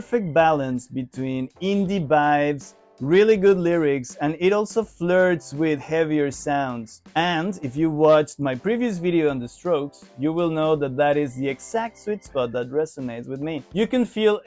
perfect balance between indie vibes really good lyrics and it also flirts with heavier sounds. And if you watched my previous video on The Strokes, you will know that that is the exact sweet spot that resonates with me. You can feel